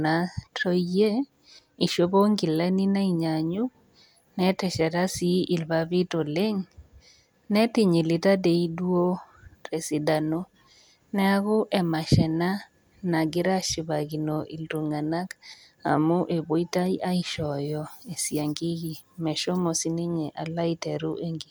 kuna toyie, ishopo inkilani naanyanyuk, netesheta sii irpapit oleng', netinyilita dei duo tesidano. Neeku emasho ena nakira aashipakino iltunganak amu epoitoi aishooyo esiankiki meshomo sininye alo aiteru